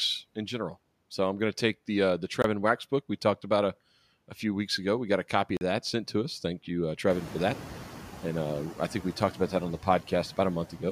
in general. So I'm going to take the uh, the Trevin Wax book we talked about a, a few weeks ago. We got a copy that sent to us. Thank you, uh, Trevin, for that. And uh, I think we talked about that on the podcast about a month ago.